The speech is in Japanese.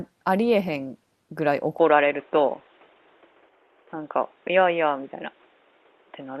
ありえへんぐらい怒られると、なんか、いやいや、みたいな、ってなるんか